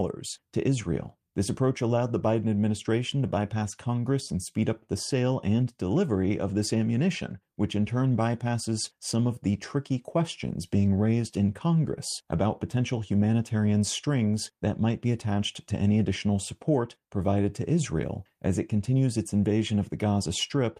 to Israel. This approach allowed the Biden administration to bypass Congress and speed up the sale and delivery of this ammunition, which in turn bypasses some of the tricky questions being raised in Congress about potential humanitarian strings that might be attached to any additional support provided to Israel as it continues its invasion of the Gaza Strip